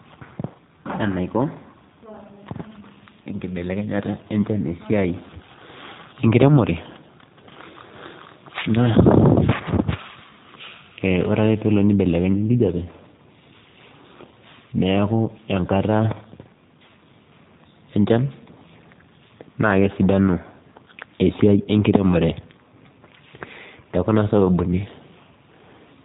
enaiko enkibelekenyata enchan esiai enkiremore, naa ore pee loo pee ebelekenya enkijape neeku enkata enchan naa kesidanu esiai enkiremore tekuna sababuni